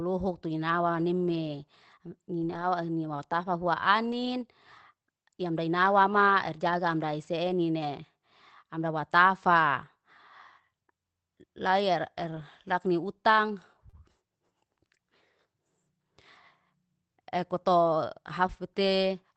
lolohok tu inawa neme, ni nawa watafa fua anin, yamdainawa ma airjaga am dais se enine. Am dawatafa, layar er lakni utang, ekoto hafete,